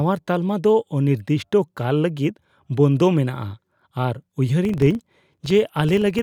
ᱥᱟᱶᱟᱨ ᱛᱟᱞᱢᱟ ᱫᱚ ᱚᱱᱤᱨᱫᱤᱥᱴᱚ ᱠᱟᱞ ᱞᱟᱹᱜᱤᱫ ᱵᱚᱱᱫᱚ ᱢᱮᱱᱟᱜᱼᱟ ᱟᱨ ᱩᱭᱦᱟᱹᱨ ᱤᱫᱟᱹᱧ ᱡᱮ ᱟᱞᱮ ᱞᱟᱹᱜᱤᱫ